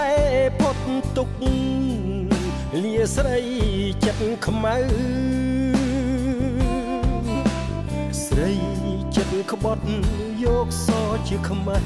េហ៍ពុតទុកលាស្រីចិត្តខ្មៅ ស្រីចិត្តក្បត់យកសជាខ្មៅ